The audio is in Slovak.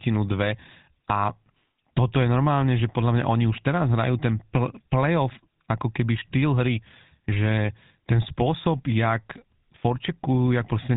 tretinu, dve a toto je normálne, že podľa mňa oni už teraz hrajú ten pl- playoff ako keby štýl hry, že ten spôsob, jak forčekujú, jak proste